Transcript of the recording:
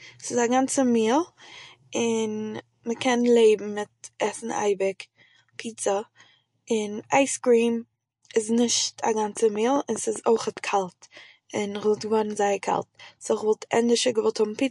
ס'איז א גאנצע מיעל, און מ'קען לעבן מיט עסן אייביג פיצא, און אייסקרים איז נישט א גאנצע מיעל און ס'איז אויכ'עט קאלט, און איך וואלט געווארן זייער קאלט, סו איך וואלט ענדערשער געוואלט האבן